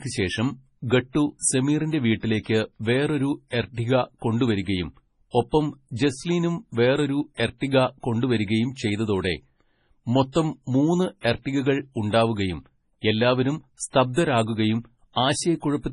ശേഷം, ഗട്ടു സമീറിൻ്റെ വീട്ടിലേക്ക് വേറൊരു എർട്ടിഗ കൊണ്ടുവരികയും ഒപ്പം ജസ്ലീനും വേറൊരു എർട്ടിഗ കൊണ്ടുവരികയും ചെയ്തതോടെ മൊത്തം മൂന്ന് എർട്ടിഗകൾ ഉണ്ടാവുകയും എല്ലാവരും സ്തബ്ധരാകുകയും ആശയക്കുഴപ്പത്തിലാകുകയും